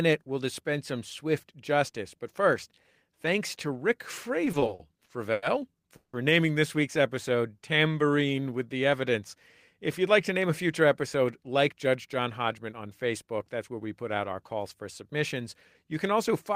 minute, we'll dispense some swift justice. But first, thanks to Rick Fravel, Fravel, for naming this week's episode Tambourine with the Evidence. If you'd like to name a future episode, like Judge John Hodgman on Facebook. That's where we put out our calls for submissions. You can also